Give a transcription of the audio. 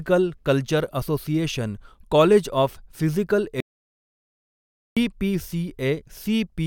Culture association college of physical BPCACPE.